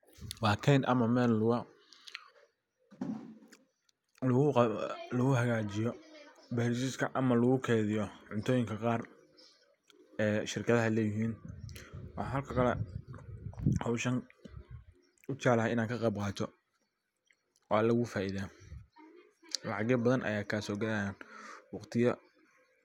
Waa keyn ama meel lagu hagajiyo bal juska ama lagu keydiyo cuntoyinka qaar. Ee shirkadaha leyihin waxan halkan kale howshan u jeclahay inan ka qeyb qato waa lagu faidda lacag yo badan ayaa kaso galayan waqtiya